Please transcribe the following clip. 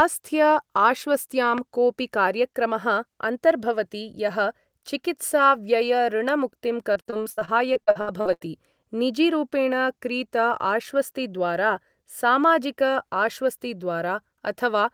स्वास्थ्य आश्वस्त्यां कोपि कार्यक्रमः अन्तर्भवति यः चिकित्साव्ययऋणमुक्तिं कर्तुं सहायकः भवति, निजीरूपेण क्रीत आश्वस्तिद्वारा, सामाजिक आश्वस्तिद्वारा, अथवा